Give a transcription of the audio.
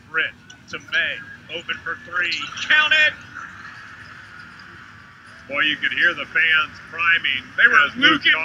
Britt to May. Open for three. Count it! Boy, you could hear the fans priming. They were nuking the